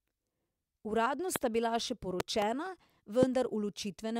Uradno sta bila še poročena, vendar v ločitvenem